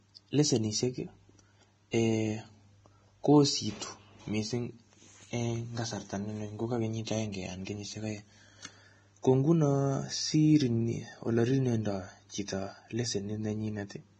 lesenisiek ii um koositu mising eng kasarta ne ngo ka kenyit akenge anan kenyisiek aeng, ko nguno olerinuendoi chito lesenit nenyinet ii